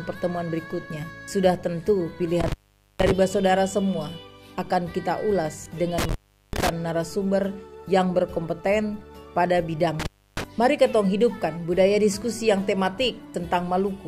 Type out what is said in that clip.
pertemuan-pertemuan berikutnya. Sudah tentu pilihan basodara semua akan kita ulas dengan narasumber yang berkompeten pada bidangnya. Mari ketong hidupkan budaya diskusi yang tematik tentang Maluku.